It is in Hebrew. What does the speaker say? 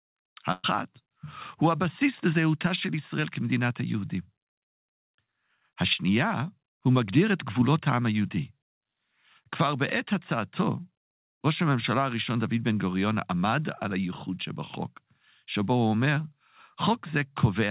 האחת, הוא הבסיס לזהותה של ישראל כמדינת היהודים. השנייה, הוא מגדיר את גבולות העם היהודי. כבר בעת הצעתו, ראש הממשלה הראשון דוד בן גוריון עמד על הייחוד שבחוק, שבו הוא אומר, חוק זה קובע